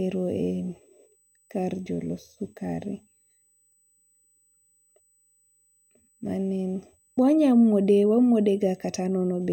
kar jo los sikari. wanya muode , wamuode ga kata nono